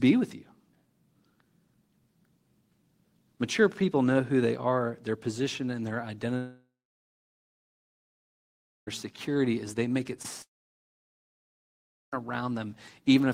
be with you. Mature people know who they are, their position and their identity security is they make it safe around them, even